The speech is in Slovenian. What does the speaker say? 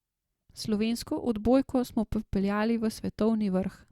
Slovensko odbojko smo popeljali v svetovni vrh.